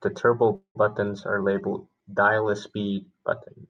the turbo buttons are labeled "dial-a-speed" buttons.